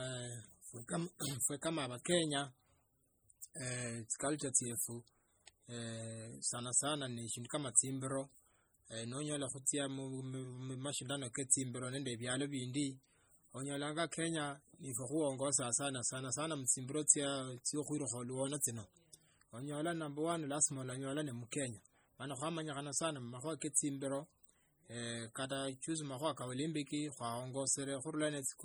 if we kama bakenya chiculture chi efu sanasana ne sindu kama chimbilio nonyola mashindano kama chimbilio nende vials vindu onyolanga kenya nifwe khuongoza sana sana muchimbilo chya khuilukwa lwo chino onyola number one lazima anyonelene mkenya. Bulano kwamanyikha sana mmakhuwa ke chimbilo kata juzi mmakhuwa kaa dumpiki kwaongozele khurula ne